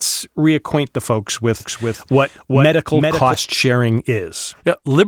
let's reacquaint the folks with what medical cost sharing is. Yeah, Liberty